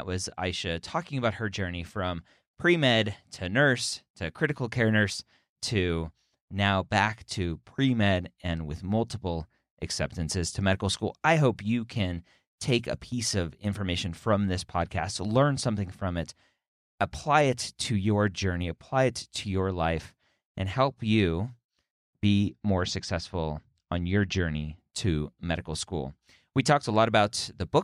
was ayesha talking about her journey from pre-med to nurse to critical care nurse to now back to pre-med and with multiple acceptances to medical school. I hope you can take a piece of information from this podcast, learn something from it, apply it to your journey, apply it to your life, and help you be more successful on your journey to medical school. We talked a lot about the